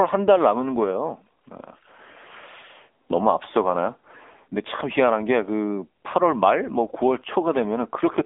한 달 남은 거예요. 네. 너무 앞서가나요? 근데 참 희한한 게 그 8월 말, 뭐 9월 초가 되면은 그렇게